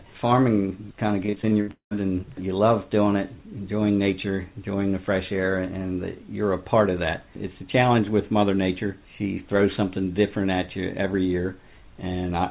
Farming kind of gets in your blood and you love doing it enjoying nature, enjoying the fresh air, and that you're a part of that. It's a challenge with Mother Nature. She throws something different at you every year, and I,